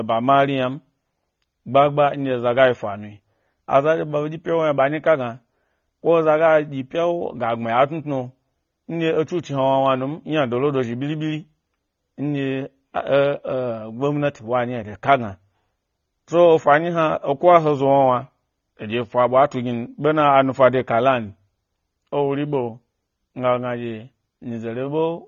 ba mari yna m; gbagba nɗye zaga yi fanu, aza ɗye ɓa ɓe ɗye pya wo yna ɓanyi ka gna ko eza ga ɗye pyawo ga gbmi ya ẻ tnu tnu nɗye etsu chni he wna wna num, ynado lo do zhi ɓyiri byiri nɗye, a eh eh gomnati ɓwa eɗye ka gna. Tso efa nyi hna eko a he zo wna wna eɗye efa ɓwa tu gnin ɓe na anufa de kalan, ewori ɓe na anufa de kalan, ewori ɓe miga gna ɗyye yize re ɓe